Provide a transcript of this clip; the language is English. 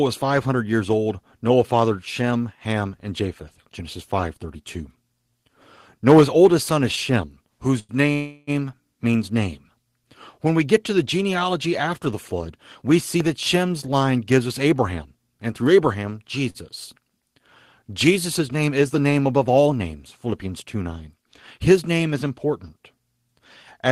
was 500 years old, Noah fathered Shem, Ham, and Japheth. Genesis 5:32. Noah's oldest son is Shem, whose name means name. When we get to the genealogy after the flood, we see that Shem's line gives us Abraham, and through Abraham, Jesus. Jesus' name is the name above all names, Philippians 2:9. His name is important. As